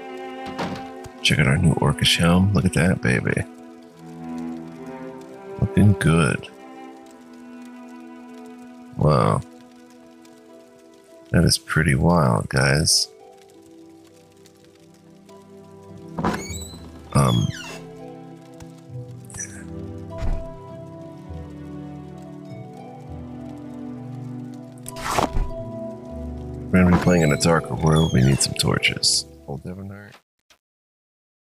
Check out our new orcish helm. Look at that, baby. Looking good. Wow. That is pretty wild, guys. playing in a darker world, we need some torches. Old Ebonheart. Boom.